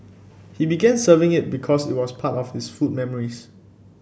he began serving it because it was part of his food memories